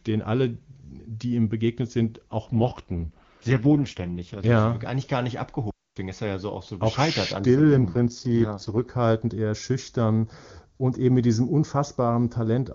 den alle, die ihm begegnet sind, auch mochten sehr bodenständig. Also ja. eigentlich gar nicht abgehoben. Deswegen ist er ja so auch so gescheitert. Auch still im Prinzip, ja. zurückhaltend, eher schüchtern und eben mit diesem unfassbaren Talent